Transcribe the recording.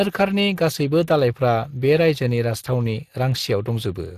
सोरखारनि गासैबो दालाइफ्रा बे रायजोनि राजथावनि रांचीआव दंजोबो।